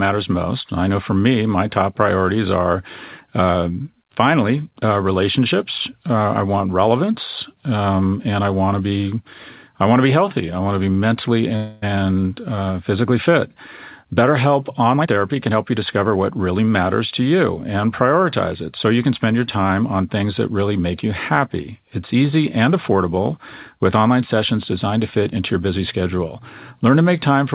matters most. I know for me, my top priorities are uh, finally uh, relationships. Uh, I want relevance, um, and I want to be I want to be healthy. I want to be mentally and uh, physically fit. BetterHelp online therapy can help you discover what really matters to you and prioritize it so you can spend your time on things that really make you happy. It's easy and affordable with online sessions designed to fit into your busy schedule. Learn to make time for